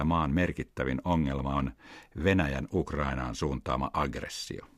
maan merkittävin ongelma on Venäjän Ukrainaan suuntaama aggressio.